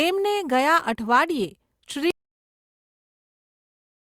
તેમને ગયા અઠવાડિયે શ્રી